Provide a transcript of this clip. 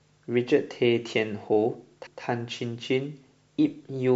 Richard Tay Tian Hoe Tan Chin Chin Ip Yiu